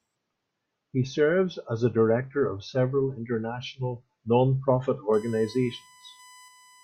He serves as a Director of several international non-profit organizations.